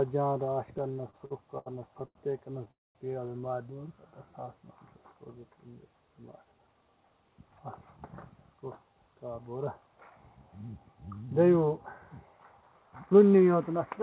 जान राश करना सुख कर फतेह बोरा दैव लुन्नी यो तो, तो ना